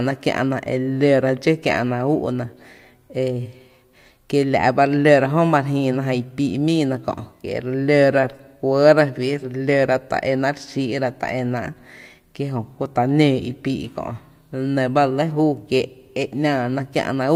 kiä’na re lóra dxó kiä’na úúná kie la’ ba re lóra jö ma re jïï na jan i píí’ míi ná kö’ kie’ re lóra re kuɇɇ ra fí, ta era re xíí’ra, ta énáá’ ki jö kú ta nǿǿ i píí’ kö’, la nɇ ba re lɇ júú kiéé’ e nááná kiä’na